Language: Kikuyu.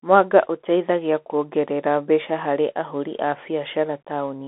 Mwanga ũteithagia kuongerera mbeca harĩ ahũri a mbiacara taũni-inĩ